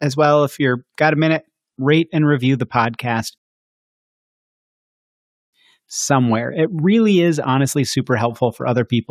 as well, if you're got a minute, rate and review the podcast somewhere. It really is honestly super helpful for other people